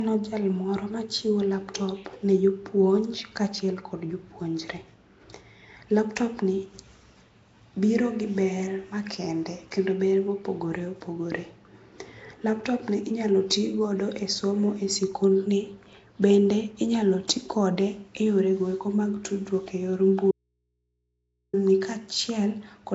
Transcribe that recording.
jal moro machiwo laptop ne jopuonj kaachiel kod jopuonjre. Laptopni biro gi ber makende kendo ber mopogore opogore. Laptopni inyalo tigodo e somo e sikundni bende inyalo tikode e yorego eko mag tudruok e yor mbui skulni kaachiel